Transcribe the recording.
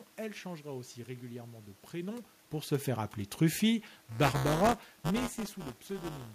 elle changera aussi régulièrement de prénom pour se faire appeler Truffy, Barbara, mais c'est sous le pseudonyme